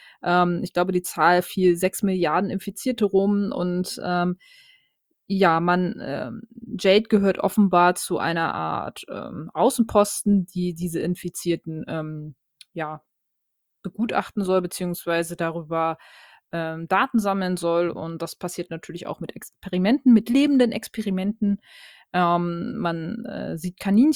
ähm, ich glaube, die Zahl fiel 6 Milliarden Infizierte rum und ähm, ja, man, äh, Jade gehört offenbar zu einer Art ähm, Außenposten, die diese Infizierten, ähm, ja, begutachten soll, beziehungsweise darüber ähm, Daten sammeln soll. Und das passiert natürlich auch mit Experimenten, mit lebenden Experimenten. Ähm, man äh, sieht Kaninchen,